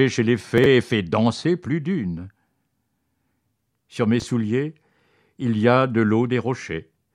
chez les fées et fait danser plus d'une. Sur mes souliers, il y a de l'eau des rochers,